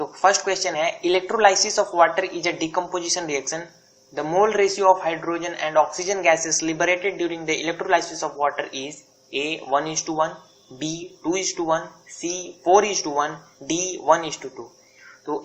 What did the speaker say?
तो first question है electrolysis of water is a decomposition reaction the mole ratio of hydrogen and oxygen gases liberated during the electrolysis of water is A one is to one B two is to one C four is to one D one is to two तो